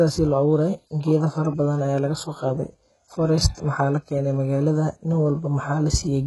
sida loo abuure, geeda fara badan ayaa laga soo qaade forest ,waxaa lakeene magaalada, nin walbo waxaa lasiiye